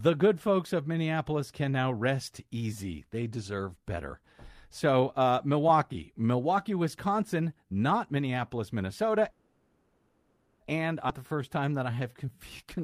the good folks of Minneapolis can now rest easy. They deserve better. So, uh, Milwaukee, Milwaukee, Wisconsin, not Minneapolis, Minnesota. And I the first time that I have conf-